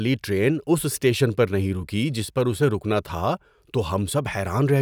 train اس station پر نہیں رکی جس پر اسے رکنا تھا تو ہم سب حیران رہ